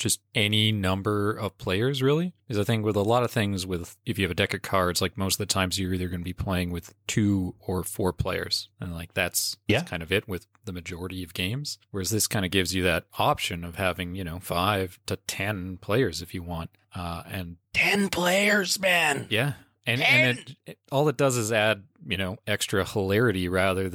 just any number of players, really. Is I think with a lot of things, with if you have a deck of cards, like most of the times you're either going to be playing with two or four players. And like that's, yeah. That's kind of it with the majority of games. Whereas this kind of gives you that option of having, you know, five to 10 players if you want. Uh, and 10 players, man. Yeah and, and, it, all it does is add you know extra hilarity rather